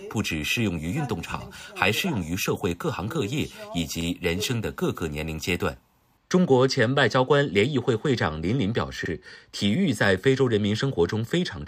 不只适用于运动场，还适用于社会各行各业以及人生的各个年龄阶段。中国前外交官联谊会会长林林表示：“体育在非洲人民生活中非常